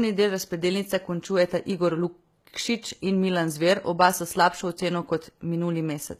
del razpredelnice končujeta Igor Lukšič in Milan Zver, oba s slabšo oceno kot minuli mesec.